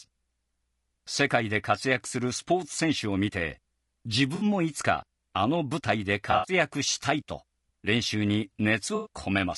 世界で活躍するスポーツ選手を見て自分もいつかあの舞台で活躍したいと練習に熱込めま